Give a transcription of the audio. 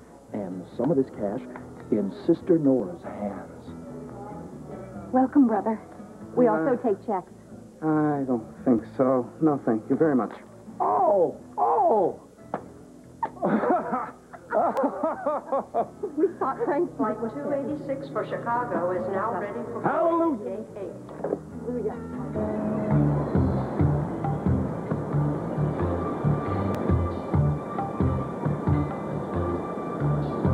and some of this cash in Sister Nora's hands. Welcome, brother. We uh, also take checks. I don't think so. No, thank you very much. Oh, oh! we thought Frank's flight 286 for Chicago is now ready for... Hallelujah!